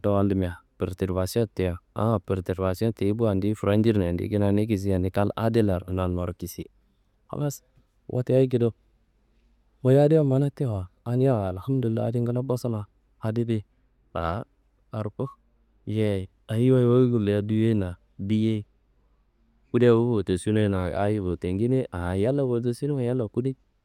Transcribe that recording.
wallumia pertirbasiyo teye aa pertirbasiyo teyi bo andiyi franjirnei. Andi kina ni kisia ni kam adilla nanummaro kisiye, halas wote akedo, wuyi adi mana tewa adiwa Alhamdullayi adi ngla kosuna adidi a arko yeyi ayi wayi wuyi gullia duyoina diyei. Kuda wu votosunoina ayi votoñei a ayalla votosunoiwa yalla kude.